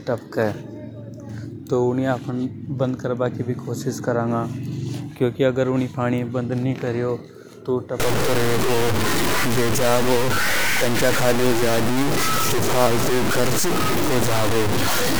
टपके तो आपन अनिया बंद भी कर सका। क्योंकि अगर ऊ पानी ये बंद नि करा तो ऊ बे जागो तो टंकिया खाली हो जागो पानी। ऊ फालतू ही खर्च हो जागो।